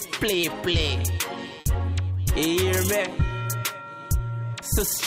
play, play. You hear me? So